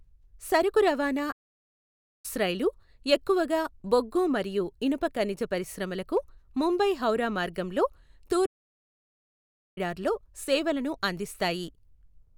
సరుకు రవాణా గూడ్స్ రైళ్లు ఎక్కువగా బొగ్గు మరియు ఇనుప ఖనిజ పరిశ్రమలకు ముంబై హౌరా మార్గంలో తూర్పు కారిడార్లో సేవలను అందిస్తాయి.